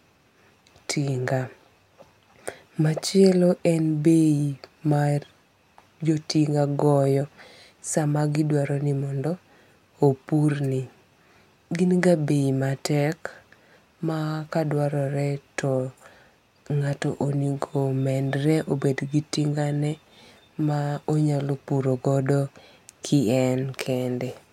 tinga. Machielo en bei mar jotinga goyo sama gidwaro ni mondo opurni. Gin ga bei matek ma kadwarore to ng'ato onego omenre obed go tinga ne ma onyalo puro godo ki en kende